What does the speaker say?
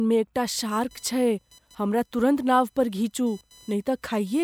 एकटा शार्क छैक, हमरा तुरन्त नाव पर घीचू, नै तऽ खाइए